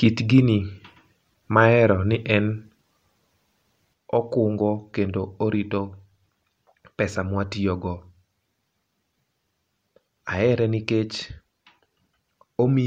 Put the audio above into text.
Kit gini ma ahero ni en okungo kendo orito pesa ma watiyo go, ahere nikech omiyo